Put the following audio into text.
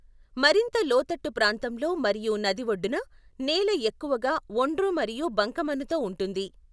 మరింత లోతట్టు ప్రాంతంలో మరియు నది ఒడ్డున, నేల ఎక్కువగా ఒండ్రు మరియు బంకమన్నుతో ఉంటుంది.